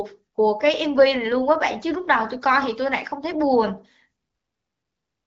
của cái MV này luôn á bạn chứ lúc đầu tôi coi thì tôi lại không thấy buồn